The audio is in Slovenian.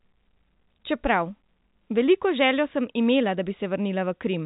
Čeprav: "Veliko željo sem imela, da bi se vrnila v Krim.